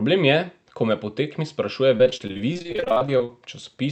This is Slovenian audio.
Problem je, ko me po tekmi sprašuje več televizij, radijev, časopisov...